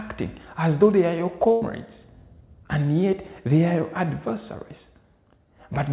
acting as though they are your comrades, and yet they are your adversaries. But